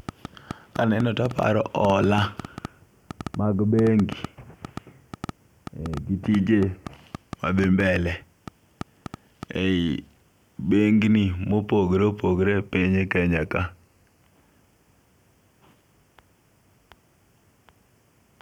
Kaneno taparo hola mag bengi gi tije ma dhi mbele ei bengi ni mopogore opogore e piny kenya ka